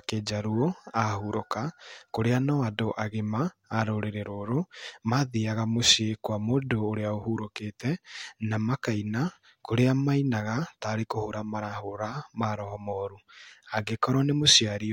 Kĩjaluo ahurũka kũrĩa no andũ agima arũrĩrĩ rũrũ mathiaga mũciĩ kwa mũndũ ũrĩa ũhũrũkĩte na makaina kũrĩ arĩa mainaga tarĩ kũhũra marahũra maroho moru, angĩkorwo nĩ mũciari